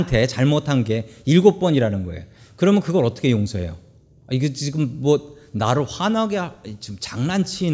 나한테 잘못한 게 일곱 번이라는 거예요. 그러면 그걸 어떻게 용서해요? 아, 이게 지금 뭐 나를 화나게 지금 장난치는